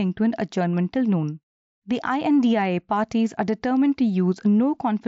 to an adjournment till noon. The INDIA parties are determined to use a no confidence